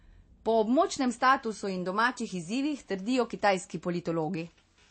Po območnem statusu in domačih izzivih, trdijo kitajski politologi.